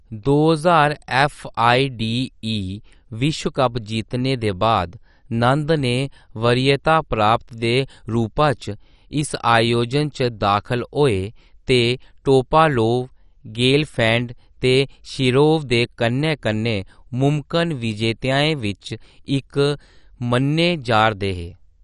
दो ज्हार F. I. D. E .विश्व कप जित्तने दे बाद नंद ने वरीयता प्राप्त दे रूपा च इस आयोजन च दाखल होए ते टोपालोव, गेलफैंड ते शिरोव दे कन्नै कन्नै मुमकन विजेताएं बिच्च इक मन्ने जा ’रदे हे।